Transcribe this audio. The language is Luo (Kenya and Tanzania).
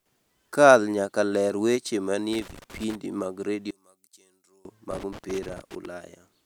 kal nyaka ler weche manie vipindi mag radio mag chenro mag mpira ulaya